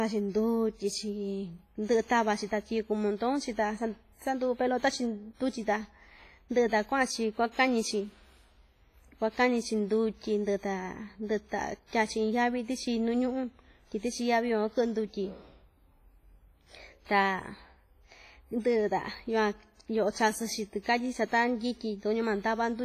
ndutyi‑chi ndɨ'ɨ tava‑chi ta tyɨyuku monton‑chi ta sand sandu pelota‑chi ndutyi ta ndɨ'ɨ ta kua'an‑chi kuakáñi‑chi kuakáñi‑chi ndutyi ndɨ ta ndɨ ta tyaa‑chi iin yavi tichi nu ñu'un tyi tichi yavi van vakɨ'ɨ ndutyi ta ndɨ'ɨ ta yukuan yo'o chasɨ‑chi tɨkatyi chata ndyityi tuñu mandava